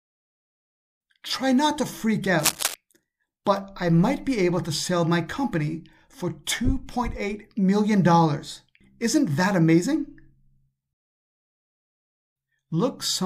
Try not to freak out, but I might be able to sell my company for $2.8 million. Isn't that amazing? Look